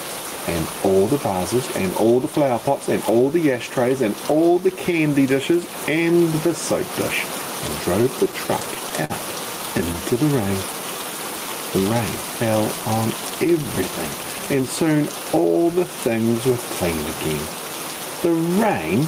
and all the vases and all the flower pots and all the ashtrays and all the candy dishes and the soap dish and drove the truck out into the rain. The rain fell on everything and soon all the things were clean again. The rain